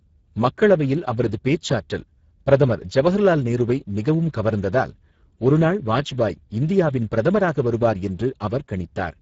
மக்களவையில் அவரது பேச்சாற்றல் பிரதமர் ஜவஹர்லால் நேருவை மிகவும் கவர்ந்ததால், ஒருநாள் வாஜ்பாய் இந்தியாவின் பிரதமராக வருவார் என்று அவர் கணித்தார்.